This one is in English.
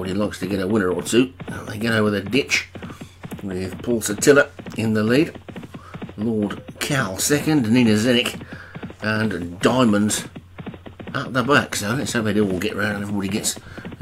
likes to get a winner or two. And they get over the ditch with Pulsatilla in the lead. Lord Cal second, Nina Zenik and Diamond at the back. So let's hope they all get round and everybody gets